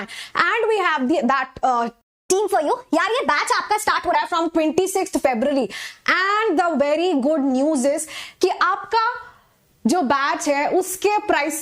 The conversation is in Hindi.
and we have that team for you यार ये बैच आपका स्टार्ट हो रहा है from twenty six February and the very good news is कि आपका जो बैच है उसके प्राइसेस